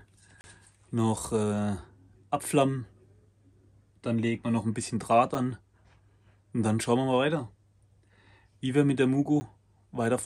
noch äh, abflammen. Dann legt man noch ein bisschen Draht an und dann schauen wir mal weiter, wie wir mit der Mugu weiter